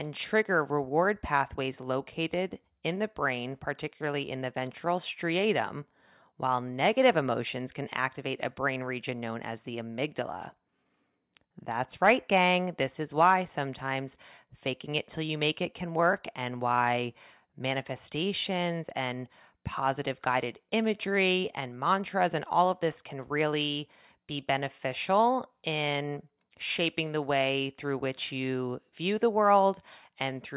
trigger reward pathways located in the brain, particularly in the ventral striatum, while negative emotions can activate a brain region known as the amygdala? That's right, gang. This is why sometimes faking it till you make it can work, and why manifestations and positive guided imagery and mantras and all of this can really be beneficial in shaping the way through which you view the world and through